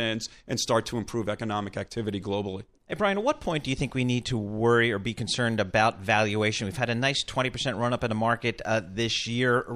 and start to improve economic activity globally. Hey, Brian, at what point do you think we need to worry or be concerned about valuation? We've had a nice 20% run up in the market uh, this year,